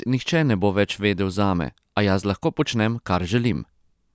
nihče ne bo več vedel zame, a jaz lahko počnem, kar želim!